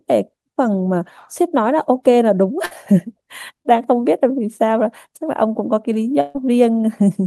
về cái phần mà sếp nói là ok là đúng đang không biết là vì sao rồi chắc là ông cũng có cái lý do riêng